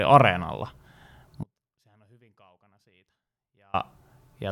areenalla. Mutta Ja, ja